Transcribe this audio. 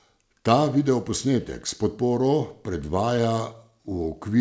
Ta video posnetek s podporo predvaja v okviru